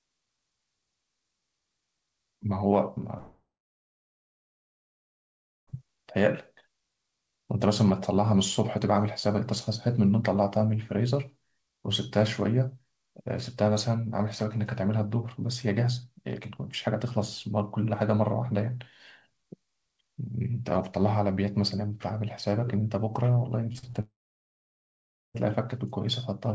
ما هو ما, تهيألي وانت مثلا ما تطلعها من الصبح تبقى عامل حسابك تصحى صحيت من النوم طلعتها من الفريزر وسبتها شوية آه، سبتها مثلا عامل حسابك انك هتعملها الظهر بس هي جاهزة لكن مفيش حاجة تخلص مر- كل حاجة مرة واحدة يعني انت لو بتطلعها على بيات مثلا انت عامل حسابك ان انت بكرة والله نفسك تاكل تلاقي فكة كويسة تحطها